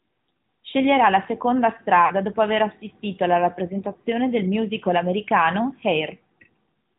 Sceglierà la seconda strada dopo aver assistito alla rappresentazione del musical americano "Hair".